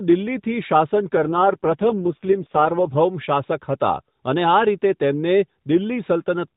દિલ્હીથી શાસન કરનાર પ્રથમ મુસ્લિમ સાર્વભૌમ શાસક હતા અને આ રીતે તેમને દિલ્હી સલ્તનતના